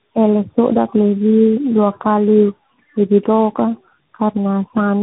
Hele sodak lebi dua kali lebih dok ka karena sanga